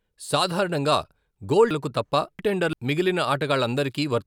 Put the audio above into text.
సాధారణంగా గోల్ టెండర్లుకు తప్ప మిగిలిన ఆటగాళ్లందరికీ